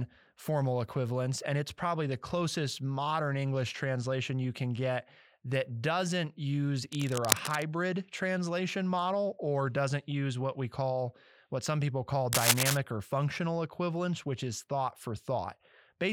formal equivalence, and it's probably the closest modern English translation you can get that doesn't use either a hybrid translation model or doesn't use what we call, what some people call dynamic or functional equivalence, which is thought for thought.